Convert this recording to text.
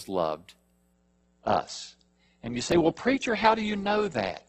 loved us. And you say, well, preacher, how do you know that?